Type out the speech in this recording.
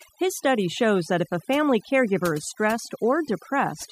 His study shows that if a family caregiver is stressed or depressed,